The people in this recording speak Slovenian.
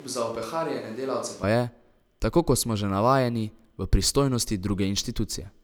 za opeharjene delavce pa je, tako kot smo že navajeni, v pristojnosti druge inštitucije.